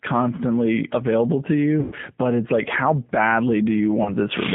constantly available to you but it's like how badly do you want this